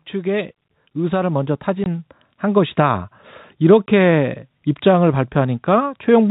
북측의 의사를 먼저 타진한 것이다. 이렇게 입장을 발표하니까 최영봉